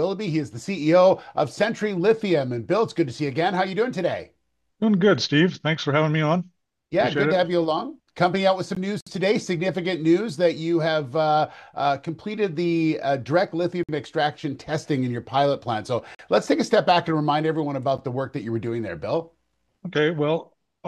Willoughby. He is the CEO of Century Lithium. And Bill, it's good to see you again. How are you doing today? Doing good, Steve. Thanks for having me on. Yeah, Appreciate good it. to have you along. Company out with some news today, significant news that you have uh, uh, completed the uh, direct lithium extraction testing in your pilot plant. So let's take a step back and remind everyone about the work that you were doing there, Bill. Okay, well,